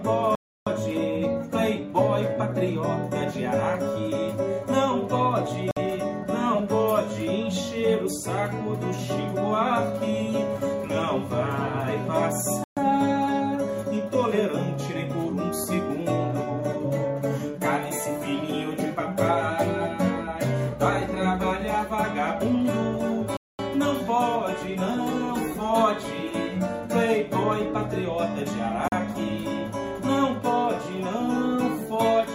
pode, playboy patriota de Araque, não pode, não pode encher o saco do Chico aqui não vai passar, intolerante nem por um segundo, cale esse filhinho de papai, vai trabalhar vagabundo, não pode, não pode, playboy patriota de Araque, não pode, não pode